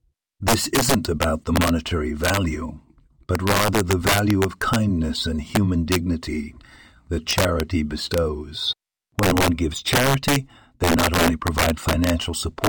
This isn't about the monetary value, but rather the value of kindness and human dignity that charity bestows. When one gives charity, they not only provide financial support,